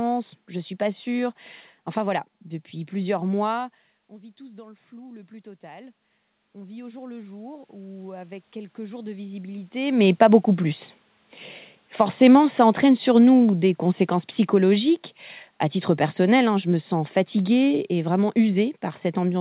Je suis pas sûre. Enfin voilà, depuis plusieurs mois, on vit tous dans le flou le plus total. On vit au jour le jour ou avec quelques jours de visibilité, mais pas beaucoup plus. Forcément, ça entraîne sur nous des conséquences psychologiques. À titre personnel, hein, je me sens fatiguée et vraiment usée par cette ambiance